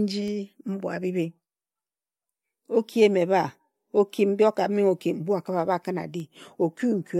nji mbue abhibi. Oki eyim ebha, oki mbi o ka menghe o ki mbue a bhakrim adi, oki nkui